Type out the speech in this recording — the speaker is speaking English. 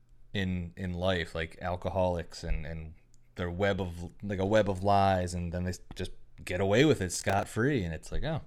in in life, like alcoholics and and their web of like a web of lies, and then they just get away with it scot free, and it's like oh